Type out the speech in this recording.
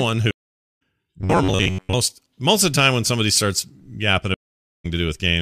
who normally most most of the time when somebody starts yapping to do with games,